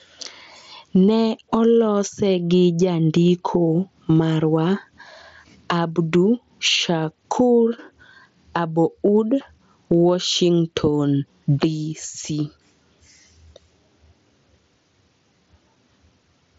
Ne olose gi Jandiko marwa, Abdushakur Aboud, Washington, DC.